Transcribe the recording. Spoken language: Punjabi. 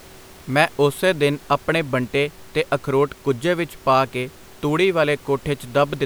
ਮੈਂ ਉਸੇ ਦਿਨ ਆਪਣੇ ਬੰਟੇ ਤੇ ਅਖਰੋਟ ਕੁੱਜੇ ਵਿੱਚ ਪਾ ਕੇ ਤੂੜੀ ਵਾਲੇ ਕੋਠੇ 'ਚ ਦੱਬ